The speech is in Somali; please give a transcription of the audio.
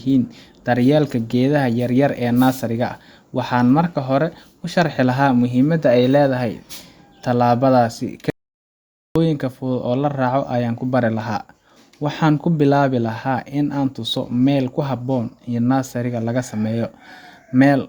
daryeelka geedaha yaryar ee nursery-ga, waxaan marka hore u sharxi lahaa muhiimadda ay leedahay tallaabadaas, tallaabooyin fudud oo la raaco ayaan ku bari lahaa. Waxaan ku bilaabi lahaa in aan tuso meel ku habboon in nursery laga sameeyo meel